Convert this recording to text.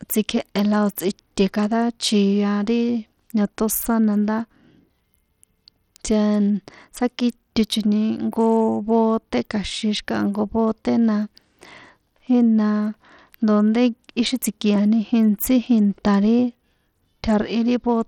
tsikjéhe̱ la tsꞌiṭe̱ cada chjia ri niotosaán na ndá tsien tsăkitochoni jnko bote kja̱xin xi̱kaha jnko bote na jína dondé ixi tsikiani jintsí jinta ri tjarꞌi ri